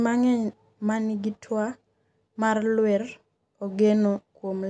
mang'eny ma nigi twa mar lwer ogeno kuom